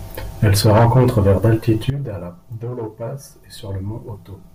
Elle se rencontre vers d'altitude à la Daulo Pass et sur le mont Otto.